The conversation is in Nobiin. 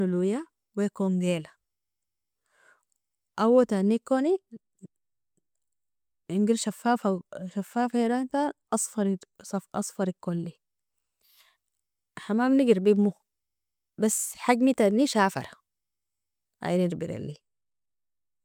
noloia wekon gela, awotanikoni inger shafafirntan asfarikoli, hamamni girbemo bas hajmitani shafara ien irbirali.